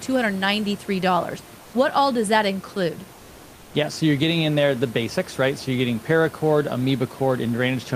$293. What all does that include? Yeah, so you're getting in there the basics, right? So you're getting paracord, amoeba cord, and drainage